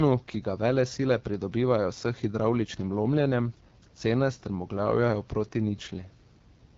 ki ga velesile pridobivajo s hidravličnim lomljenjem, cene strmoglavljajo proti ničli.